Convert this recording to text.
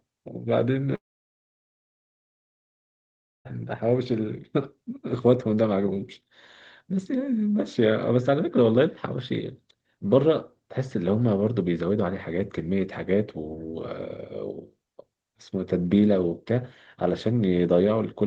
وبعدين آه، ان حواوشي ال- اخواتهم ده ما عجبهمش بس يعني ماشيه آه، بس على فكره والله الحواوشي بره تحس ان هما برضو بيزودوا عليه حاجات كميه حاجات و... آه، و... اسمه تتبيله وبتاع علشان يضيعوا كل